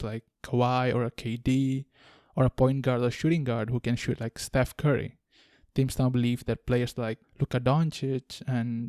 like Kawhi or a KD, or a point guard or shooting guard who can shoot like Steph Curry. Teams now believe that players like Luka Doncic and